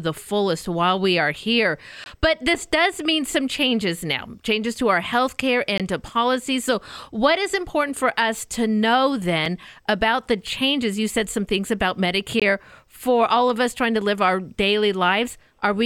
the fullest while we are here. But this does mean some changes now, changes to our health care and to policies. So, what is important for us to know then about the changes? You said some things about Medicare for all of us trying to live our daily lives. Are we